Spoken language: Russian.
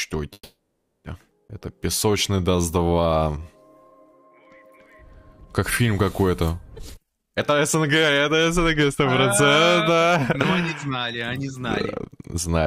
что это? Это песочный даст 2. Как фильм какой-то. Это СНГ, это СНГ 100%. А, Но ну, они знали, они знали. Знали.